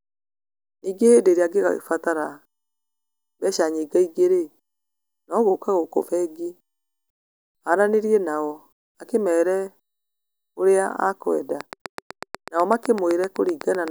ningĩ hĩndĩrĩa angĩbatara mbeca nyingaingĩ rĩ, nogũka gũkũ bengi, aranĩrie nao, akĩmere ũrĩa akwenda, nao makĩmwĩre kũringana